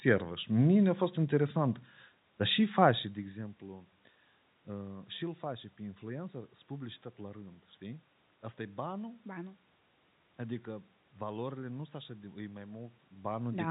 observă. Și mine a fost interesant. Dar și faci, de exemplu, uh, și îl faci pe influencer să tot la rând, știi? Asta e banul? Banul. Adică valorile nu sunt așa, de, e mai mult banul da.